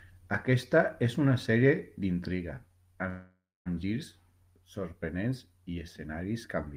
Aquesta és una sèrie d'intriga, amb girs sorprenents i escenaris